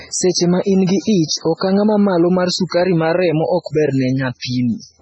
Seche ma in gi ich, okang ma malo mar sukari mar remo ok ber ne nyathini.